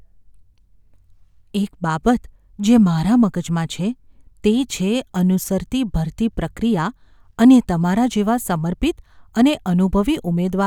એક બાબત જે મારા મગજમાં છે તે છે અનુસરતી ભરતી પ્રક્રિયા અને તમારા જેવા સમર્પિત અને અનુભવી ઉમેદવારને